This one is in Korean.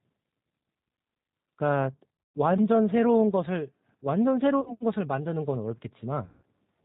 그러니까 완전 새로운 것을 완전 새로운 것을 만드는 건 어렵겠지만